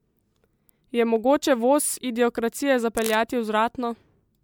Je mogoče voz idiokracije zapeljati vzvratno?